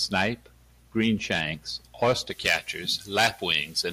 snipe, greenshanks, oystercatchers, lapwings and